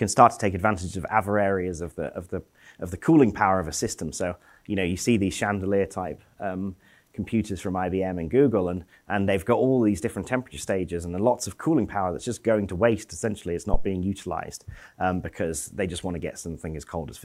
can start to take advantage of other areas of the, of the, of the cooling power of a system. So, you know, you see these chandelier type um, computers from IBM and Google, and, and they've got all these different temperature stages and lots of cooling power that's just going to waste. Essentially, it's not being utilized um, because they just want to get something as cold as